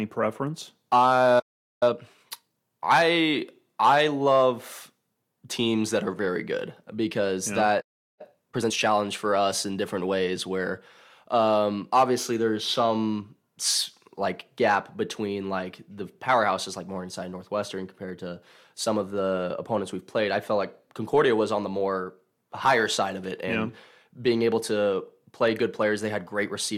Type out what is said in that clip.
preference? Uh, I I love teams that are very good because yeah. that presents challenge for us in different ways where um, obviously, there's some like gap between like the powerhouses like Morningside Northwestern compared to some of the opponents we've played. I felt like Concordia was on the more higher side of it and yeah. being able to play good players. They had great receivers,